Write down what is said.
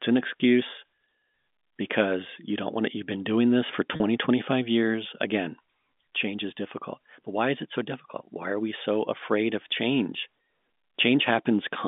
an excuse because you don't want to you've been doing this for 20 25 years again change is difficult. But why is it so difficult? Why are we so afraid of change? Change happens